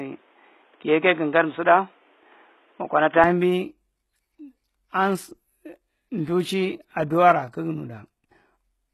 giyeke gingaadi tsudae mokona taambi aansu ithuchi aduwara kug’nuda